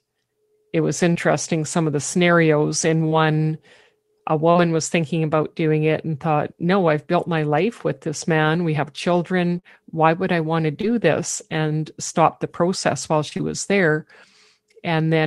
it was interesting some of the scenarios in one a woman was thinking about doing it and thought no i've built my life with this man we have children why would i want to do this and stop the process while she was there and then